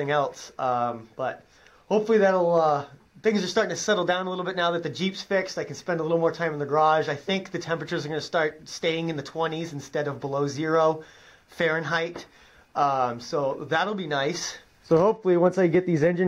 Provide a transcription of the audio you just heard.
else. Um, but hopefully that'll, uh, things are starting to settle down a little bit now that the Jeep's fixed. I can spend a little more time in the garage. I think the temperatures are going to start staying in the 20s instead of below zero Fahrenheit. Um, so that'll be nice. So hopefully once I get these engine